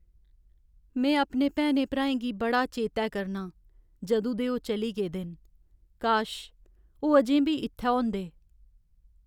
में अपने भैनें भ्राएं गी बड़ा चेतै करना आं जदूं दे ओह् चली गेदे न। काश ओह् अजें बी इ'त्थै होंदे।